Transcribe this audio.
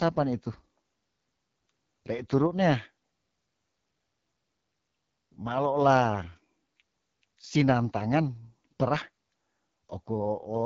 sapan nitu rei turu nea maloola sinam tangen perah opo